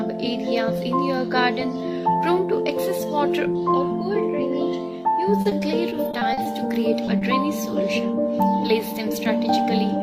have areas in your garden prone to excess water or poor drainage, use the clay roof tiles to create a drainage solution. Place them strategically